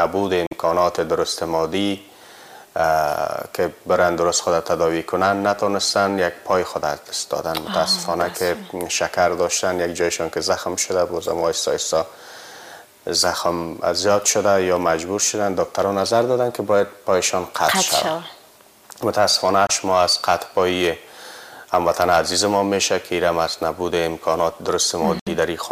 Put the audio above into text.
نبود امکانات درست مادی که برن درست خود تداوی کنن نتونستن یک پای خود از دست دادن متاسفانه که شکر داشتن یک جایشان که زخم شده بازم آیستا ایستا زخم زیاد شده یا مجبور شدن دکتران نظر دادن که باید پایشان قطع شود متاسفانه ما از قطع پایی هموطن عزیز ما میشه که ایرم از نبود امکانات درست مادی در این